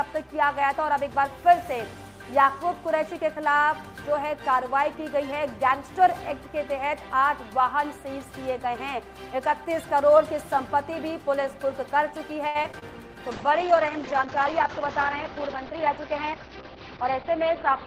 जब्त किया गया था और अब एक बार फिर से याकूब कुरैशी के खिलाफ जो है कार्रवाई की गई है गैंगस्टर एक्ट के तहत आठ वाहन सीज किए गए हैं इकतीस करोड़ की संपत्ति भी पुलिस कुर्क कर चुकी है तो बड़ी और अहम जानकारी आपको बता रहे हैं पूर्व मंत्री रह चुके हैं और ऐसे में साफ